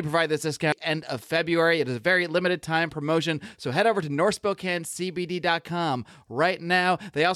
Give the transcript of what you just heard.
provide this discount the end of February. It is a very limited time promotion, so head over to NorthSpokaneCBD.com right now. They also